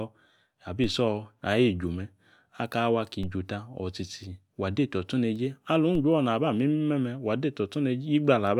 abi isio̱ aaju me̱ aka wa ki juta o̱tsitsi wa deta otsoneje. Alung ijio naba mi imime̱ me̱vwa deta otsoneje ugburu ala